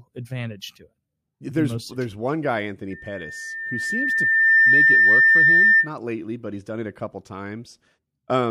advantage to it there's there's one guy, Anthony Pettis, who seems to make it work for him. Not lately, but he's done it a couple times. Um,